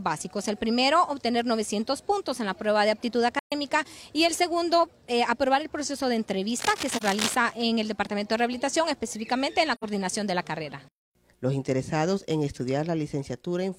básicos. El primero, obtener 900 puntos en la prueba de aptitud académica y el segundo, eh, aprobar el proceso de entrevista que se realiza en el Departamento de Rehabilitación, específicamente en la coordinación de la carrera. Los interesados en estudiar la licenciatura en